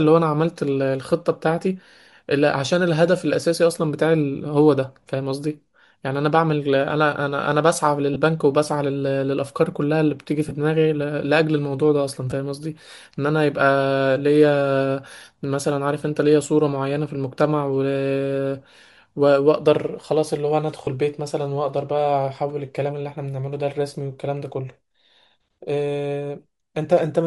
اللي هو انا عملت ال- الخطة بتاعتي اللي عشان الهدف الاساسي اصلا بتاعي ال- هو ده فاهم قصدي يعني انا بعمل انا انا انا بسعى للبنك وبسعى لل... للافكار كلها اللي بتيجي في دماغي ل... لاجل الموضوع ده اصلا فاهم قصدي ان انا يبقى ليا مثلا عارف انت ليا صورة معينة في المجتمع و... و- واقدر خلاص اللي هو انا ادخل بيت مثلا واقدر بقى احول الكلام اللي احنا بنعمله ده الرسمي والكلام ده كله إيه انت انت